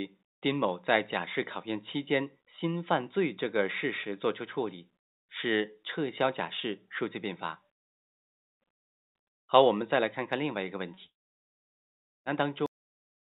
丁某在假释考验期间新犯罪这个事实作出处理，是撤销假释，数罪并罚。好，我们再来看看另外一个问题。案当中，